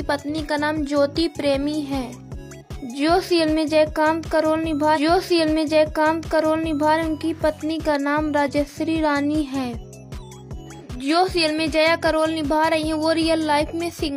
पत्नी का नाम ज्योति प्रेमी है जो सीरियल में जयकांत का रोल निभा रहे उनकी पत्नी का नाम राजेश्वरी रानी है जो सीरियल में जया का रोल निभा रही हैं वो रियल लाइफ में